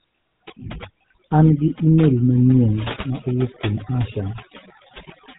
An gi imel manyien ma owuok kuom Asha.